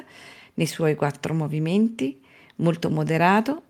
nei suoi quattro movimenti, molto moderato,